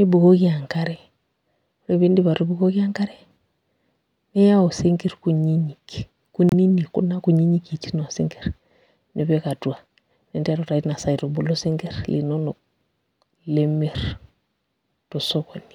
nibukoki enkare ore piindip atubukoki enkare niyau sii isinkirr kunyinyik kuna kiitin oosinkirr nipik atua ninteru taa ina saa aitubulu isinkirr linonok limirr tosokoni.